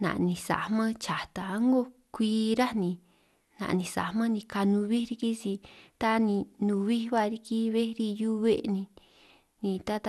na'ninj sa'a man cha ta a'ngo kwi ráj ni, na'nin' sa'aj man ni ka nubij riki si ta ni nubij ba riki bej ri hiu'be' ni ta ta